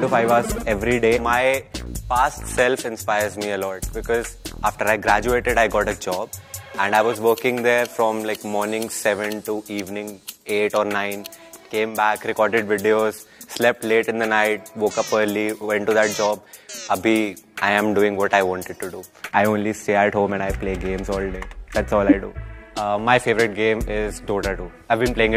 to five hours every day. My past self inspires me a lot because after I graduated, I got a job and I was working there from like morning 7 to evening 8 or 9 came back, recorded videos, slept late in the night, woke up early, went to that job. Abhi, I am doing what I wanted to do. I only stay at home and I play games all day. That's all I do. My favourite game is Dota two I been playing